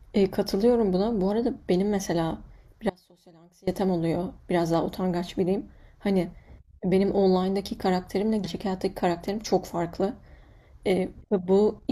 E, katılıyorum buna. Bu arada benim mesela biraz anksiyetem oluyor. Biraz daha utangaç biriyim. Hani benim online'daki karakterimle gerçek hayattaki karakterim çok farklı. E, ve bu